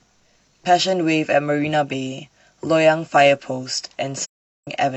Passion Wave At Marina Bay Loyang Fire Post and Ming